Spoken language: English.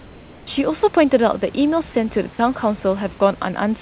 she also pointed out that emails sent to the Town Council have gone unanswered